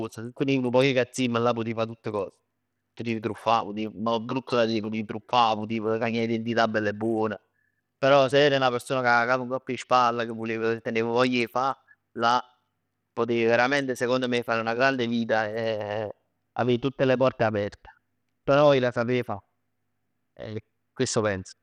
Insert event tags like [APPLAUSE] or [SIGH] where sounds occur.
Se teniv nu poc 'e cazzimm là putiv fa tutt cos, putiv truffà, putiv, mo è brutto da dire, ma putiv truccà, putiv cagnà identità bell 'e buon. Però se eri 'na persona cu 'a cap ngopp 'e spall ca tenev voglia 'e fa, là, potevi veramente secondo me fare 'na grande vita e [HESITATION] avevi tutte le porte aperte. Però 'er sapè fa. [HESITATION] E questo penso.